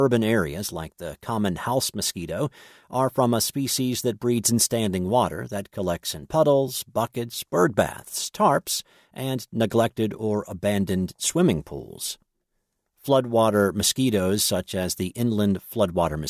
urban areas, like the common house mosquito, are from a species that breeds in standing water that collects in puddles, buckets, bird baths, tarps, and neglected or abandoned swimming pools. Floodwater mosquitoes, such as the inland floodwater